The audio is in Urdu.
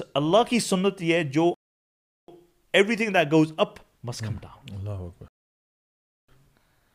اللہ کی سنت ہے جو ایوری تھنگ اپنو کم ڈاؤن